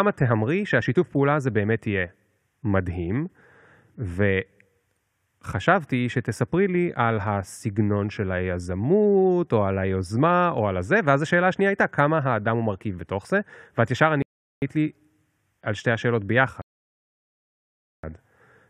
כמה תהמרי שהשיתוף פעולה הזה באמת יהיה מדהים, וחשבתי שתספרי לי על הסגנון של היזמות, או על היוזמה, או על הזה, ואז השאלה השנייה הייתה, כמה האדם הוא מרכיב בתוך זה, ואת ישר ענית לי על שתי השאלות ביחד.